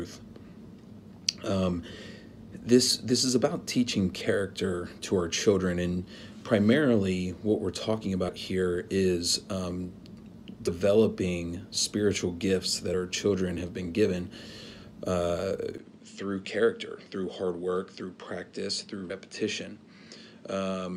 Um, this, this is about teaching character to our children, and primarily what we're talking about here is um, developing spiritual gifts that our children have been given uh, through character, through hard work, through practice, through repetition. Um,